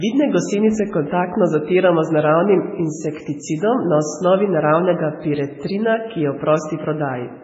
Vidne gosenice kontaktno zatiramo z naravnim insekticidom na osnovi naravnega piretrina, ki je v prosti prodaji.